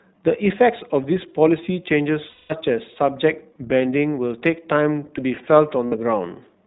the effects of these policy changes such as subject banding will take time to be felt on ground